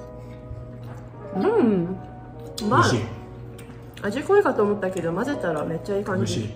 味濃いかと思ったけど混ぜたらめっちゃいい感じ